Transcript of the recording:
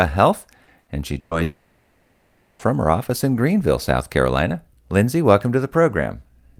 Health, and she joins from her office in Greenville, South Carolina. Lindsey, welcome to the program.